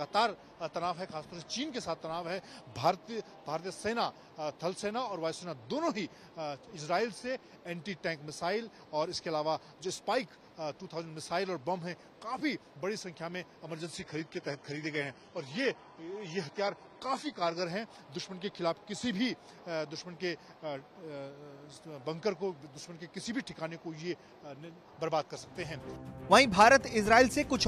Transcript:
लगातार तनाव है खासतौर से चीन के साथ तनाव है भारतीय भारतीय सेना थल सेना और वायुसेना दोनों ही इसराइल से एंटी टैंक मिसाइल और इसके अलावा जो स्पाइक टू थाउजेंड मिसाइल और बम हैं काफ़ी बड़ी संख्या में इमरजेंसी खरीद के तहत खरीदे गए हैं और ये ये हथियार काफ़ी कारगर हैं दुश्मन के खिलाफ किसी भी दुश्मन के बंकर को दुश्मन के किसी भी ठिकाने को ये बर्बाद कर सकते हैं वहीं भारत इसराइल से कुछ